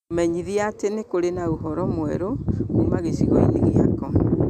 mũmenyithie atĩ nĩ kũrĩ na ũhoro mwerũ kuuma gĩcigo-inĩ gĩakwa